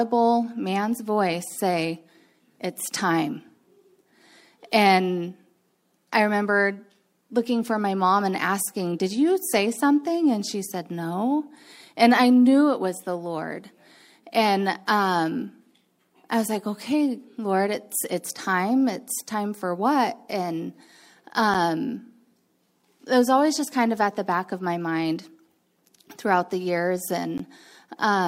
audible man's voice say, It's time. And I remembered looking for my mom and asking, Did you say something? And she said, No. And I knew it was the Lord. And um, I was like, okay, Lord, it's it's time. It's time for what? And um, it was always just kind of at the back of my mind throughout the years, and